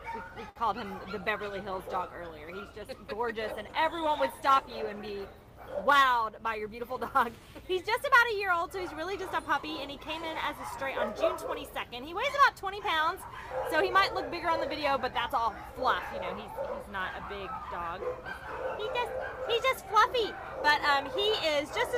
we, we called him the Beverly Hills dog earlier. He's just gorgeous, and everyone would stop you and be wowed by your beautiful dog. He's just about a year old, so he's really just a puppy, and he came in as a stray on June 22nd. He weighs about 20 pounds, so he might look bigger on the video, but that's all fluff. You know, he's, he's not a big dog. He just, he just but um, he is just